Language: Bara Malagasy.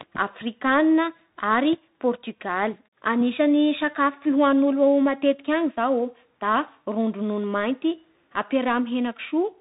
afrikanina, ary pôrtigaly Anisan'ny sakafo fihoanin'olo matetika any zao da ron-dronono mainty ampiaraha amin'ny hena kisoa.